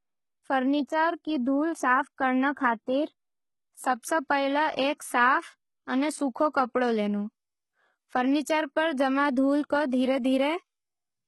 फर्नीचर नी धूल साफ करणा खातर, सबसे पहले एक साफ अने सूखो कपड़ा लेनू। फर्नीचर पर जमा धूल ने धीरे-धीरे